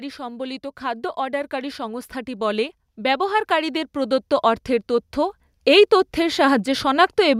সম্বলিত খাদ্য অর্ডারকারী সংস্থাটি বলে, ব্যবহারকারীদের প্রদত্ত অর্থের তথ্য এই তথ্যের সাহায্যে শনাক্ত